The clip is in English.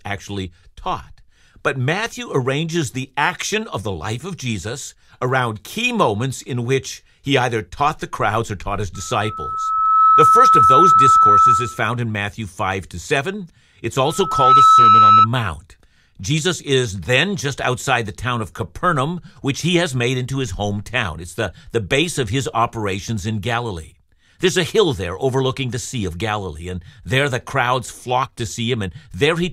actually taught. But Matthew arranges the action of the life of Jesus around key moments in which he either taught the crowds or taught his disciples. The first of those discourses is found in Matthew 5 to 7. It's also called a Sermon on the Mount. Jesus is then just outside the town of Capernaum, which he has made into his hometown. It's the, the base of his operations in Galilee. There's a hill there overlooking the Sea of Galilee, and there the crowds flocked to see him, and there he